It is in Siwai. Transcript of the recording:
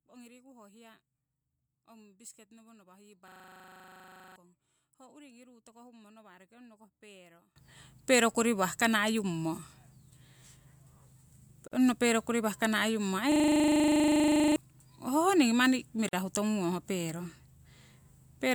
ongi riku ho hiya ong biskit nowo ngawha yii, bans newungkong. Ho uringi ruu tokohummo nawa' roki onunno koh pero, pero kuriwah kana' yummo. Onunno pero kuriwah kana' yummo ai hoho ningi manni mirahu tongu ngong ho pero. Pero